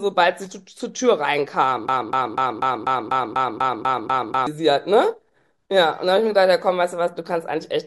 sobald sie zu, zur Tür reinkam. realisiert, ne? Ja, und dann habe ich mir gedacht, ja komm, weißt du was, du kannst eigentlich echt